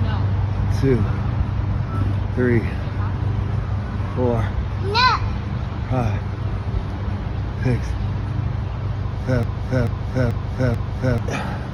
two, three, four, five, six, seven,